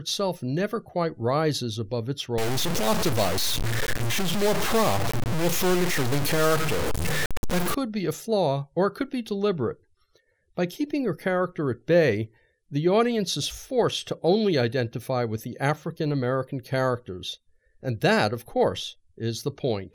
itself never quite rises above its role as a plot device. She's more prop, more furniture than character. That could be a flaw, or it could be deliberate. By keeping her character at bay, the audience is forced to only identify with the African American characters, and that, of course, is the point.